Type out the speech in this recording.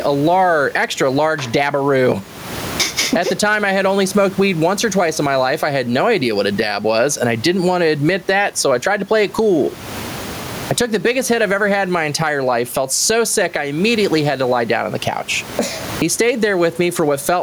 a lar- extra large dabberoo. At the time, I had only smoked weed once or twice in my life. I had no idea what a dab was, and I didn't want to admit that, so I tried to play it cool. I took the biggest hit I've ever had in my entire life, felt so sick, I immediately had to lie down on the couch. He stayed there with me for what felt